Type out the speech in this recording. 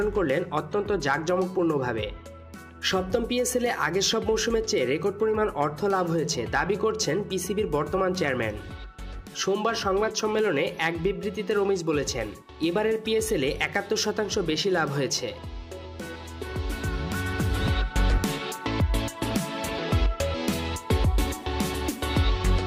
করলেন অত্যন্ত জাঁকজমকপূর্ণভাবে সপ্তম পিএসএলে আগের সব মৌসুমের চেয়ে রেকর্ড পরিমাণ অর্থ লাভ হয়েছে দাবি করছেন পিসিবির বর্তমান চেয়ারম্যান সোমবার সংবাদ সম্মেলনে এক বিবৃতিতে রমিজ বলেছেন এবারের পিএসএলে একাত্তর শতাংশ বেশি লাভ হয়েছে